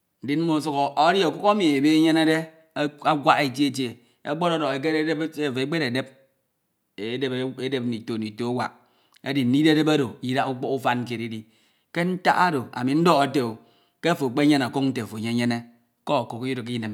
Ndin mmo osuk ọ edi ọkuk emi ebe enyenede awak eti eti, ekpedọdọhọ ekededep sef ekpede dep, e dep edep ndito, ndito awak. Edi ndide dip oro idaha ukpok ufan kied idi. Ke ntak oro anundọhọ ete o ke ofo ekpenyene ọkuk nte eyenyene ke okuk idihghe